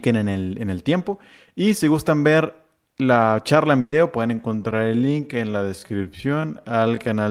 en el, en el tiempo y si gustan ver la charla en video pueden encontrar el link en la descripción al canal